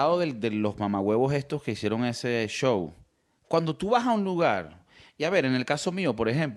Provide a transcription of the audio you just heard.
lado de los mamahuevos estos que hicieron ese show. Cuando tú vas a un lugar, y a ver, en el caso mío, por ejemplo,